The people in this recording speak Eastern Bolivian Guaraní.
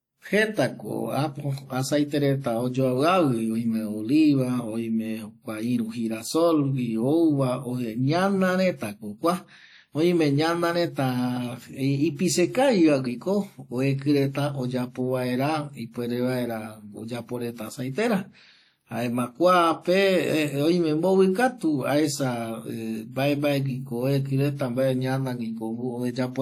Jetako aceite reta oyoavƚavƚ oime oliva, oime girasolgui ouva ñanaretako kua oime ñana reta ipise kavivaguiko oekƚ reta oyapo vaera ipuere vaera oyapo reta aceitera jaema kuape oime mbovƚ katu aesa mbae mbaeguiko oekƚ reta mbae ñanaguiko oyapo